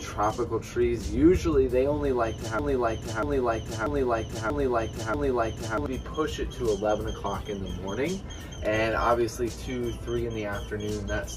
tropical trees. Usually they only like to have push it to 11 o'clock in the morning. And obviously, 2, 3 in the afternoon, that's